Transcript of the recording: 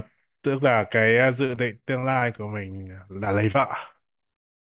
tức là cái à, dự định tương lai của mình là lấy vợ